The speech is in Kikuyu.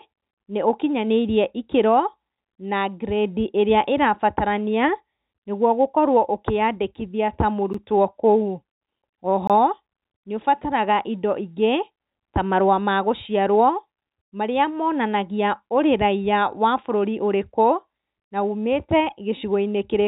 nĩũkinyanĩirie ikĩro na grade ĩrĩa ĩrabatarania, nĩguo gũkorwo ũkĩyandĩkithia ta mũrutwo kũu. Oho nĩũrabatara indo ingĩ ta marũa ma gũciarwo marĩa monanagia wĩ raiya wa bũrũri ũrĩkũ na ũũmĩte gĩcigo-inĩ